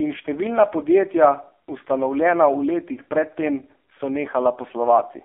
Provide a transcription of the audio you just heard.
In številna podjetja, ustanovljena v letih pred tem, so nehala poslovati.